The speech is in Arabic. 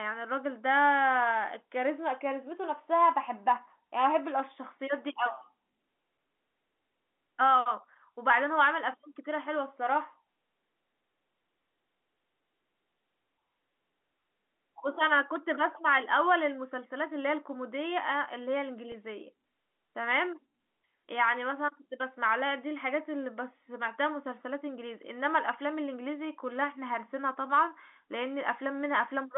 يعني الراجل ده الكاريزما كاريزمته نفسها بحبها يعني بحب الأش- الشخصيات دي قوي اه وبعدين هو عامل افلام كتيرة حلوة الصراحة بص انا كنت بسمع الاول المسلسلات اللي هي الكوميدية آه، اللي هي الانجليزية تمام يعني مثلا كنت بسمع لها دي الحاجات اللي بس سمعتها مسلسلات انجليزي انما الافلام الانجليزي كلها احنا هرسنا طبعا لان الافلام منها افلام